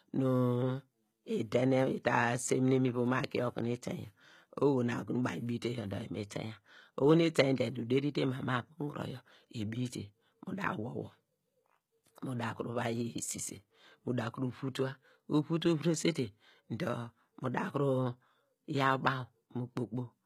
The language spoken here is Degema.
nu idenete ida senete mu ivom aki yor okunu itein yor, oho na okunu baw ibiite yor dor baw mi tari ya, oho nu iteinte dor uderi te ma mu akpunguro yor ibiite mu da wor wor, mu da kum va yi sise muda kuru vutua, uvutu viresete dor mu da kuru yaw baw mu kpo kpo,